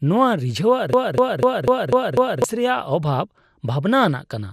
ᱱᱚᱶᱟ ᱨᱤᱡᱷᱟᱹᱣᱟᱜ ᱨᱮᱭᱟᱜ ᱚᱵᱷᱟᱵ ᱵᱷᱟᱵᱽᱱᱟ ᱟᱱᱟᱜ ᱠᱟᱱᱟ ᱾